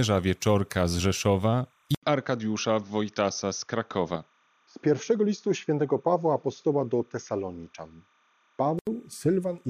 Wieczorka z Rzeszowa i Arkadiusza Wojtasa z Krakowa. Z pierwszego listu świętego Pawła apostoła do Tesaloniczan. Paweł, Sylwan i